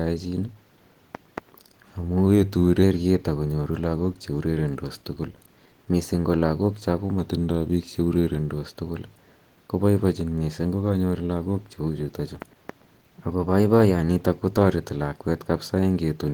aechin smu etu ureriet ako nyoru lagok che urerendos tugul, missing' ko lagok cha komakotindai pik che urerendos tugul kopoipochin missing' ko kanyor lagok che u chutachu, ako poipoyani ko tareti lakwet kapsa eng' etunet.